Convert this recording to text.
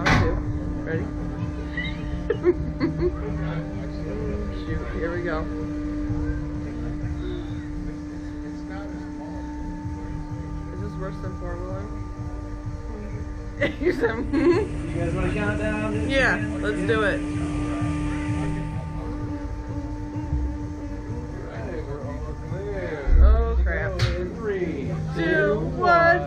thought too. four-wheeler? you said, You guys want to count down? Yeah, let's do it.